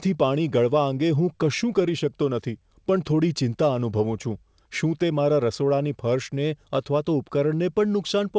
પાણી ગળવા અંગે હું કશું ન કરી શકતો નથી પણ થોડી ચિંતા અનુભવું છું, શું તે મારા રસોડાની ફર્શને અથવા તો ઉપકરણને પણ નુકસાન